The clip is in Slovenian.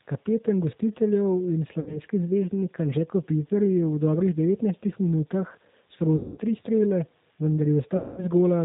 Kapetan gostiteljev in slovenski zvezdnik Anže Kopitar je v dobrih devetnajstih minutah sprožil tri strele, vendar je ostal gola